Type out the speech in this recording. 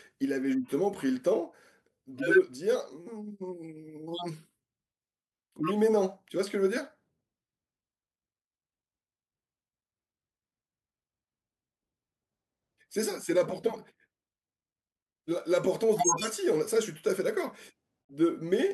il avait justement pris le temps de dire Mm, oui mais non. Tu vois ce que je veux dire? C'est ça, c'est l'important- l'importance de l'empathie. On- Ça, je suis tout à fait d'accord. De, mais